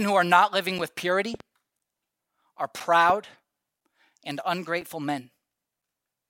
who are not living with purity are proud and ungrateful men.